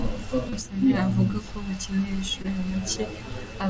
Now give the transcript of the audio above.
Rusanganwa avuga ko abakene bishyura make